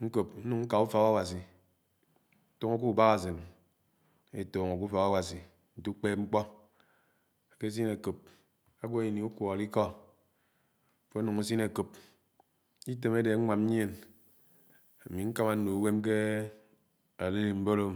akòp núng nká ùfọk Awasi tóngò ké abàkàsèn, etóngo ku-ùfọkAwasi nté ukpéb mkpō akesine akòp agwó ini ùkwọ́lọ́ lkọ afo ánúng asiné akòp. Itèm adè anwám nyien ami nkámá nnú-uwém ké ènériḿbód.